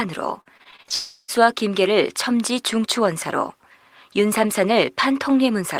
참판으로, 신자수와 김계를 첨지 중추원사로, 윤삼산을 판통례문사로,